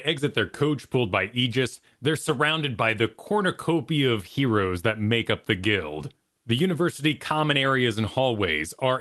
exit their coach pulled by Aegis, they're surrounded by the cornucopia of heroes that make up the guild. The university common areas and hallways are